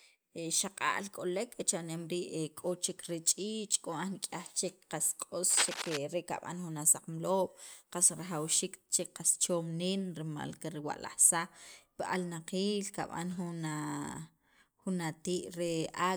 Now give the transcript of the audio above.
xaq'al k'olek e cha'nem rii' k'o chek re ch'iich', k'o nik'yaj chek qas q'os chek re qab'an jun asaqmaloob' qas rajawxiikt chek qas choom niin, rimal kirwa'lajsaj pi alnaqiil, qab'an jun atii' re